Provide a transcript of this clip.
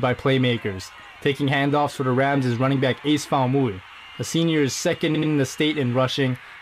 by playmakers. Taking handoffs for the Rams is running back Ace Faumui. A senior is second in the state in rushing